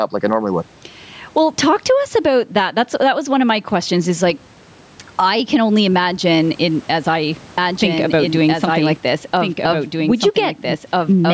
up like I normally would. Well, talk to us about that. That's that was one of my questions. Is like I can only imagine in as I think about doing something like this of of would you get